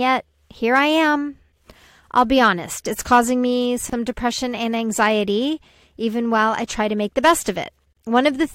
yet here I am. I'll be honest, it's causing me some depression and anxiety, even while I try to make the best of it. One of the